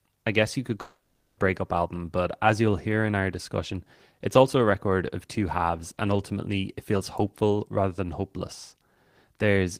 I guess you could breakup album, but as you'll hear in our discussion, it's also a record of two halves, and ultimately it feels hopeful rather than hopeless. There's